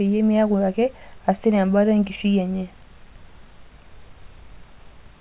peyie miaku ake hasira embata enkishui enye